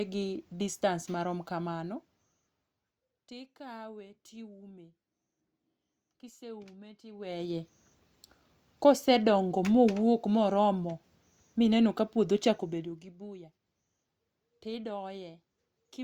gi distance marom kamano, to ikawe to iume ka iseume to iweye kosedongo mowuok moromo ma ineno ka puodho ochsko bedo gi buya to idoye ka